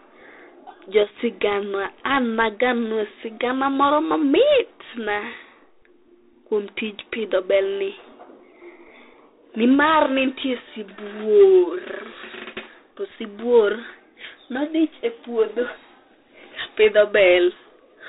Josigana, an agannu sigana moro mamit na kuom tij pidho belni. Nimar ne nitie sibuor, to sibuor nodich e puodho pidho bel,